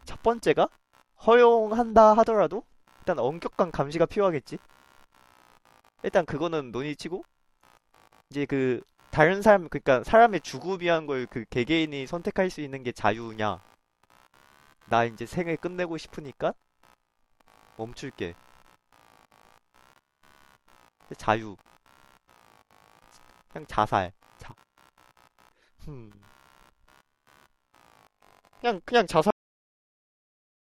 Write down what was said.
첫 번째가 허용한다 하더라도 일단 엄격한 감시가 필요하겠지. 일단 그거는 논의치고 이제 그 다른 사람 그러니까 사람의 죽음이란 걸 그 개개인이 선택할 수 있는 게 자유냐? 나 이제 생을 끝내고 싶으니까 멈출게. 자유. 그냥 자살. 자. 음. 그냥 그냥 자살하면